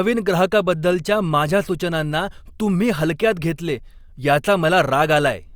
नवीन ग्राहकाबद्दलच्या माझ्या सूचनांना तुम्ही हलक्यात घेतले याचा मला राग आलाय.